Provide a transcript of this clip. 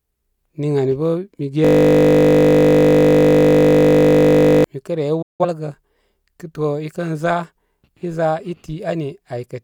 niŋ ani bə mi ge mi kə rey waləgə, to i kən za iza i ti ani ay kə